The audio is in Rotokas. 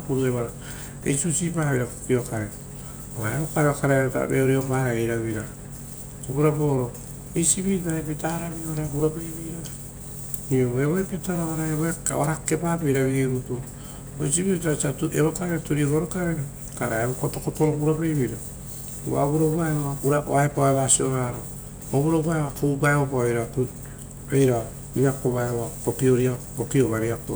apuro evara. Eisi usi paveira kokio kare uva evo kare ita okare are reoreoparai airavira osio purapaoro eisivi ita epitanavi purapaiveira iu evo epitaro oara iu kekepapeira vigei rutu, iu ita osio ita evo kare turigoro kare okarea evo koto kotoro purapaiveira uva ovirovua eva oaepa oeva siovararo ovirovua eva oa koupa evoepao eira, eira riakova evoa kokiova riakova.